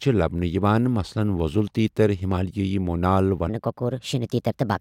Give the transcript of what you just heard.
چھِ لبنہٕ یِوان، مثلاً وۄزُل تیٖتر، ہمالیٲیی مونال، ونہٕ کۄکُر، شینہ تیٖتر تہٕ باقی۔